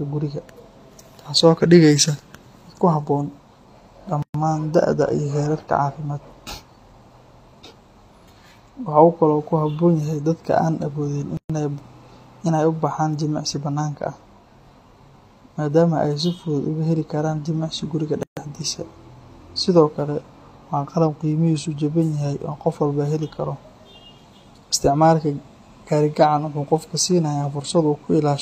guriga taas o kadigeysa kuhaboon damaan daada iyo jararka cafimad. Muxu kale oo kuhaboon yhy dadka aan aboodin in ey ubaxan jimacsi banaanka ah madaama ey si fudud ugahelikaraan jimacsi guriga daxdisa . Sido kale waa qalab qeymihisu jabanyahy oo qof walbo heli kato. isticmalku garigacantku wuxu qofku sinaya fursad u kuilashado